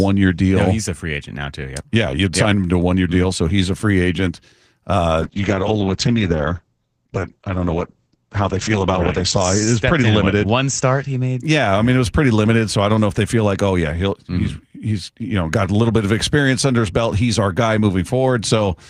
one year deal. No, he's a free agent now too. Yep. Yeah, you'd yep. signed him to a one year mm-hmm. deal, so he's a free agent. Uh, you got Timmy there, but I don't know what how they feel about right. what they saw. It was Stepped pretty limited. One start he made. Yeah, I mean it was pretty limited, so I don't know if they feel like, oh yeah, he'll mm-hmm. he's he's you know got a little bit of experience under his belt. He's our guy moving forward. So